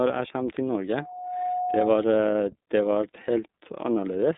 jeg kjem til Norge, det var det vart helt annerledes.